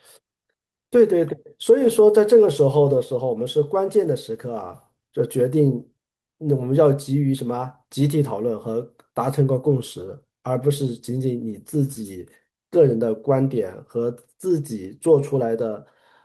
对对对，所以说在这个时候的时候，我们是关键的时刻啊，就决定那我们要急于什么集体讨论和达成个共识，而不是仅仅你自己个人的观点和自己做出来的